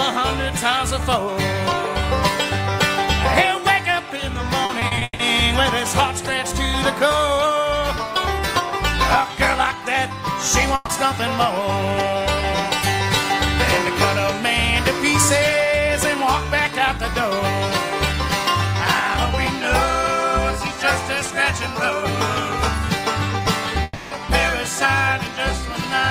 a hundred times before. He'll wake up in the morning with his heart scratched to the core. A girl like that, she wants nothing more. goes. I hope he knows he's just a scratch and blow.